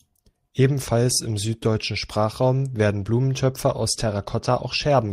Ebenfalls im süddeutschen Sprachraum werden Blumentöpfe aus Terrakotta auch Scherben